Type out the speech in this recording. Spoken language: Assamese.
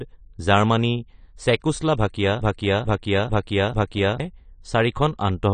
জাৰ্মানী, চেকোস্লোভাকিয়া চাৰিখন